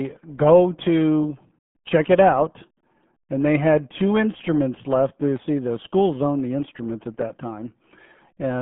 go to check it out. And they had two instruments left. To see, the schools owned the instruments at that time, and